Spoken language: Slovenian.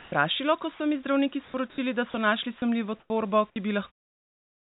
prestrašilo, ko so mi zdravniki sporočili, da so našli sumljivo tvorbo, ki bi lahko bila tudi